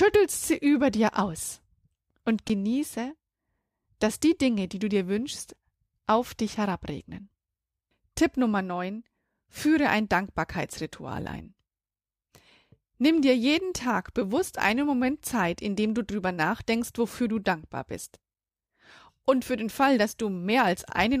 schüttelst sie über dir aus. Und genieße, dass die Dinge, die du dir wünschst, auf dich herabregnen. Tipp Nummer 9. Führe ein Dankbarkeitsritual ein. Nimm dir jeden Tag bewusst einen Moment Zeit, in dem du drüber nachdenkst, wofür du dankbar bist. Und für den Fall, dass du mehr als einen